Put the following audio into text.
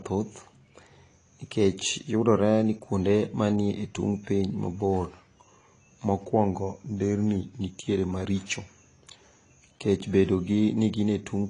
mathoth, nikech yudore ni kuonde mani e tung' piny mabor. Mokwongo nderni nitiere maricho, kech bedogi ni gin e tung'